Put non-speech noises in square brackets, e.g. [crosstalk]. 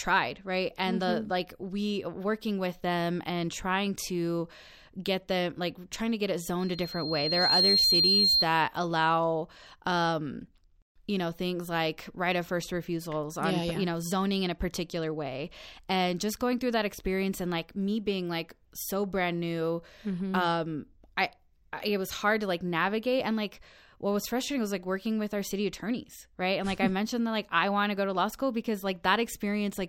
tried, right? And mm-hmm. the, like, we working with them and trying to, get them like trying to get it zoned a different way. There are other cities that allow um you know things like right of first refusals on yeah, yeah. you know zoning in a particular way and just going through that experience and like me being like so brand new mm-hmm. um I, I it was hard to like navigate and like what was frustrating was like working with our city attorneys, right? And like I [laughs] mentioned that like I want to go to law school because like that experience like